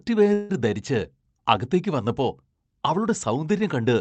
party wear ധരിച്ച് അകത്തേക്ക് വന്നപ്പോ , അവളുടെ സൗന്ദര്യം കണ്ട്